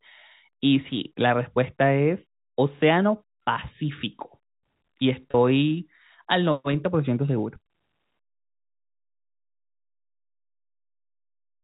Y sí, la respuesta es Océano Pacífico. Y estoy al 90% seguro.